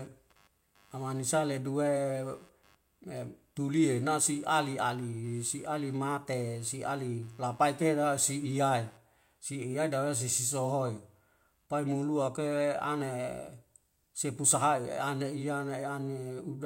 amanisale duwe metuli nasi aliali si ali mate siali lapai tena si iyaey, si eyaiy dawe sisi sahoi pai mulua ke ane sepusa hae ali iya iyane ane uda